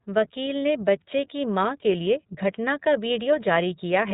वकील ने बच्चे की माँ के लिए घटना का वीडियो जारी किया